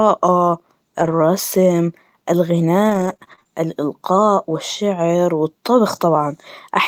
القراءة, الرسم, الغناء, الإلقاء, والشعر, والطبخ طبعاً,